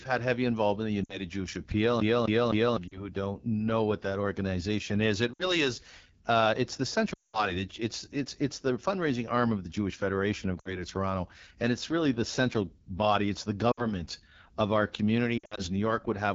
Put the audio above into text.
had heavy involvement in the United Jewish Appeal. of don't know what that organization is, it is uh, it's the central It's it's it's the fundraising arm of the Jewish Federation of Toronto, and it's really the central body. It's the government of our community, as New York would have